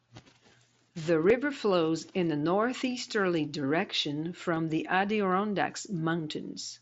The river flows in a northeasterly direction from the Adirondack Mountains.